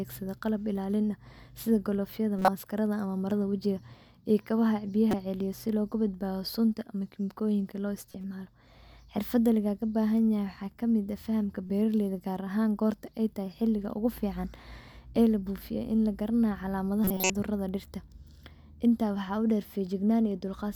adegsado qalab ilaalin ah sidokale ofyada maskarada ama marada wajiga iyo kabaha biyaha celiyo si looga badbadaado sunta ama kemikoyinka loo isticmaalo. Xirfada lagaga bahanayahy waxaa kamid ah fahamka beeralayda gaar ahan gorta ay tahay xiliga ogu fican ee la buufiyo in lagaranayo calamadaha iyo cudurada dhirta. Inta waxaa u der fijignaan iyo dulqaad